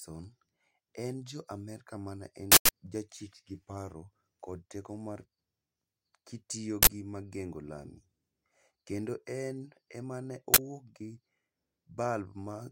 Eddison. En ja Amerka, mane en jachich gi paro kod teko mar, kitiyo gi magengo lami. Kendo en ema ne owuok gi bulb ma